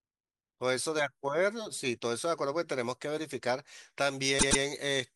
Todo eso de acuerdo, sí, todo eso de acuerdo, porque tenemos que verificar también